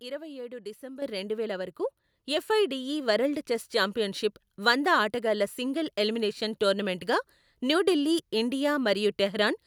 ఇరవై ఏడు డిసెంబర్ రెండువేల వరకు, ఎఫ్ఐడిఈ వరల్డ్ చెస్ ఛాంపియన్షిప్ వంద ఆటగాళ్ళ సింగిల్ ఎలిమినేషన్ టోర్నమెంట్గా న్యూఢిల్లీ, ఇండియా మరియు టెహ్రాన్,